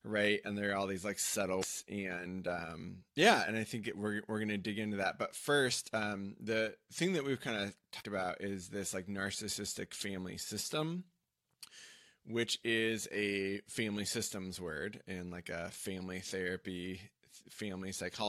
right? And there are all these like subtle ways, and um, yeah, and I think it, we're we're gonna dig into that. But first, um, the thing that we've kind of talked about is this like narcissistic family system, which is a family systems word and like a family therapy, family